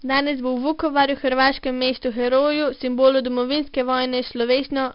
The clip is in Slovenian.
Danes bo v Vukovarju, hrvaškem mestu heroju, simbolu domovinske vojne, slovesno,